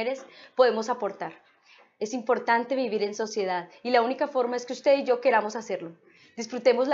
mujeres, podemos aportar es importante vivir en sociedad y la única forma es que usted y yo queramos hacerlo. Disfrutemos la